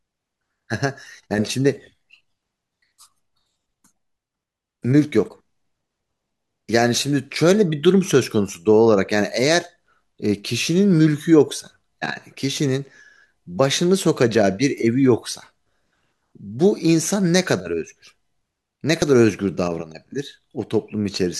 Yani şimdi mülk yok. Yani şimdi şöyle bir durum söz konusu doğal olarak. Yani eğer e, kişinin mülkü yoksa yani kişinin başını sokacağı bir evi yoksa bu insan ne kadar özgür? Ne kadar özgür davranabilir o toplum içerisinde?